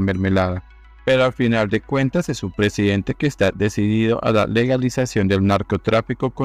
mermelada. Pero al final de cuentas es su presidente que está decidido a la legalización del narcotráfico con